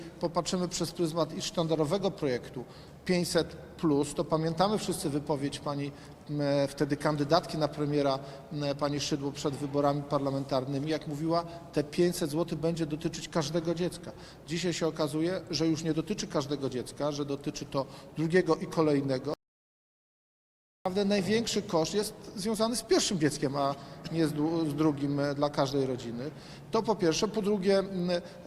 popatrzymy przez pryzmat i sztandarowego projektu, 500 plus, to pamiętamy wszyscy wypowiedź pani wtedy kandydatki na premiera pani Szydło przed wyborami parlamentarnymi, jak mówiła, te 500 zł będzie dotyczyć każdego dziecka. Dzisiaj się okazuje, że już nie dotyczy każdego dziecka, że dotyczy to drugiego i kolejnego naprawdę największy koszt jest związany z pierwszym dzieckiem, a nie z drugim e, dla każdej rodziny. To po pierwsze. Po drugie,